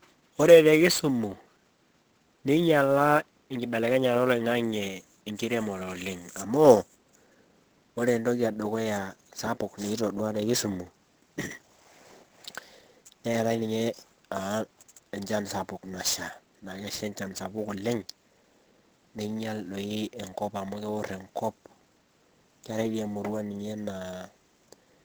Ore te kisumo neinyala enkibelekenyata eloing'ang'e enkiremore oleng amu ore entoki edukuya sapuk nikitodua te kisumu, neate ninye naa enchan sapuk nasha, naa kesha enchan sapuk oleng neinyal dei enkop amu keor enkop. Keatae doi ninye emurua naa